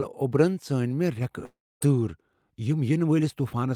اوبرن ژٲنۍ مے٘ ریكہٕ تٲر ، یِم یینہٕ والِس طوفانس